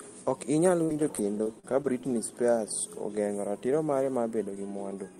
Ok inyal winjo kendo ka Britney Spears ogeng’o ratiro mare mar bedo gi mwandu.